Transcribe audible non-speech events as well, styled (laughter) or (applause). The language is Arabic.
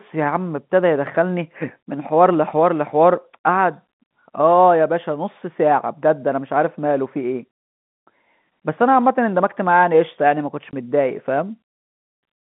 يا عم ابتدى يدخلني (laughs) من حوار لحوار لحوار قعد اه يا باشا نص ساعه بجد انا مش عارف ماله في ايه بس انا عامه اندمجت معاه يعني قشطه يعني ما كنتش متضايق فاهم